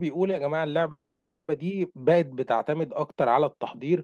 بيقول يا جماعة اللعبة دي بقت بتعتمد اكتر على التحضير